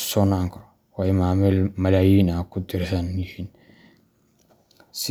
kalsoonaan karo oo ay macaamiil malaayiin ah ku tiirsan yihiin si